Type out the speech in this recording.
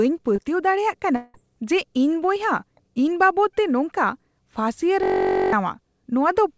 ᱵᱟᱹᱧ ᱯᱟᱹᱛᱭᱟᱹᱣ ᱫᱟᱲᱮᱭᱟᱜ ᱠᱟᱱᱟ ᱡᱮ ᱤᱧ ᱵᱚᱭᱦᱟ ᱤᱧ ᱵᱟᱵᱚᱫᱛᱮ ᱱᱚᱝᱠᱟ ᱯᱷᱟᱹᱥᱤᱭᱟᱹᱨᱟᱭ ᱯᱟᱥᱱᱟᱣᱟ ᱾ ᱱᱚᱣᱟ ᱫᱚ